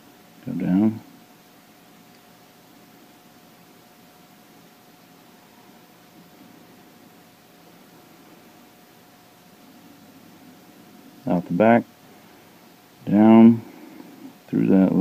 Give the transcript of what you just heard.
Go down. Out the back, down through that